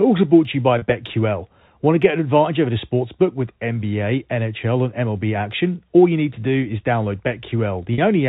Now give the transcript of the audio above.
also brought to you by BetQL. Want to get an advantage over the sportsbook with NBA, NHL, and MLB action? All you need to do is download BetQL, the only